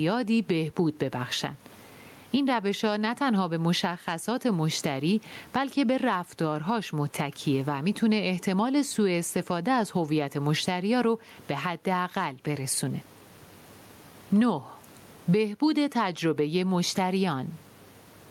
زیادی بهبود ببخشند. این روش ها نه تنها به مشخصات مشتری بلکه به رفتارهاش متکیه و میتونه احتمال سوء استفاده از هویت مشتری ها رو به حداقل برسونه. 9. بهبود تجربه مشتریان